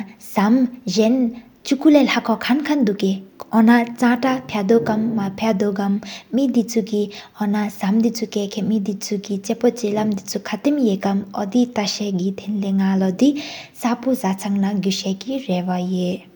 དུ་ཀ་དོ་དེ་ས་མ་ཟེན་ཅུ་གུ་ལེ་ལ་ཁོ་ཁན། ཁན་དེ་ཀོ་ཨ་ཅན་ཏ་ཕྱ་དོ་ཀམ། སྨན་པ་ཡེ་དོ་ཀམ་མེ་དི་ཅུ་གི་ཨོ་ན། ས་མ་དེ་ཅུ་ཀ་ཁེན་མེ་དི་ཅུ་གི་ཆེ་པོ། ཆེ་ལམ་ཏིན་ཅུ་ཀ་ཏམ་ཡེ་པོ་ཀམ། ཨོ་དི་ཏ་ས་གི་དེན་ལོ་དི་སྣག་ལོ་སཔོ་ཟ་ཆང་ན། གུ་ས་གི་ར་བ་ཧེ།